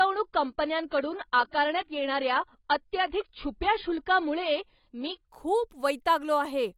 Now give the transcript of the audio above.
कंपन्यांकडून आकारण्यात येणार्या अत्याधिक छुप्या शुल्कामुळे मी खूप वैतागलो आहे.